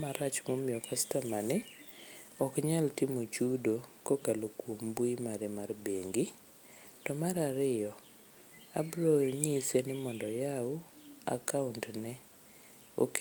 marach momiyo kastama ni ok nyal timo chudo kokalo kuom mbui mare mar bengi. To marariyo, abrong'ise ni mondo oyaw akaont ne oket